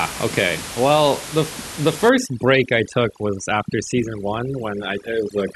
okay. Well, the f- the first break I took was after season one when I it was uh,